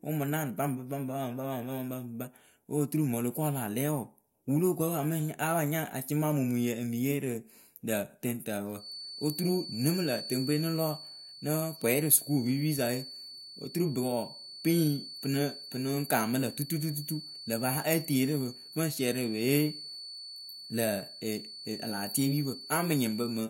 wɨ ŋ mɨ naanɨ baŋba baŋba baŋba baŋba ŋ wɨ wɨ lóo ku ǝ pǝ a mɨ ŋ nya, áa pa nya acʊmamumuŋyǝ e mɨ yee rɨ lǝ̈ tɨŋtǝǝwǝ oturu ŋnɨ mɨ lǝ̈ ǝtɨŋpɨwe nɨ lɔ, nɨ pwɛyɩ rɨ sukuupipisa we, oturu bɨ wɔɔ, pi ŋ pɨ nɨ, pɨ nɨŋ kaamɨ lǝ̈ tututututu, ŋlǝ̈ paa ée teeri pɨ, pɨ ŋ siɛrɩ pɨ pe yee lǝ̈ ee alaatiepiipǝ. áa mɨ nyɩŋ pɨ mɨŋ